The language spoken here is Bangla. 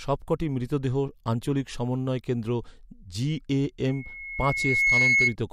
সবকটি মৃতদেহ আঞ্চলিক সমন্বয় কেন্দ্র জিএএম পাঁচে স্থানান্তরিত